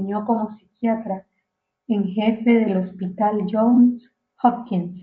como psiquiatra en jefe del Hospital Johns Hopkins.